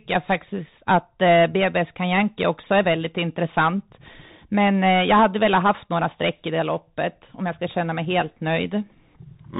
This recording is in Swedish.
jag faktiskt att eh, BBS Kanjanki också är väldigt intressant. Men eh, jag hade velat haft några streck i det loppet om jag ska känna mig helt nöjd.